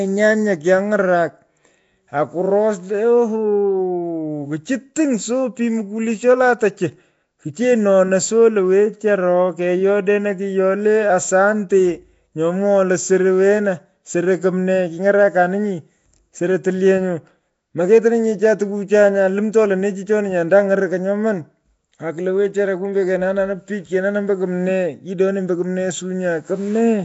nyanys kiany’arak. akuros lo ‘oohooo’. kuchi tiny so pich mukwulis cho lata cho. kuchu none so lo wechara oo keyodena kyolee asante. mwogho lo soro wena soro kumnee. kiny’arakaninyi. soro tilyenyu moketenenyinye chichai tukuchai. lumto lenee chichoni nya andan ng’orokoi nyoman. akulo wechara kumbe kenunin pich. kenunin ombo komnee yidoo nee ambo kumnee suu nyaa kumnee.